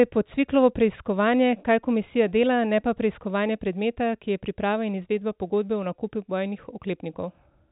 je po Cviklovo preiskovanje, kaj komisija dela, ne pa preiskovanje predmeta, ki je priprava in izvedba pogodbe o nakupu bojnih oklepnikov.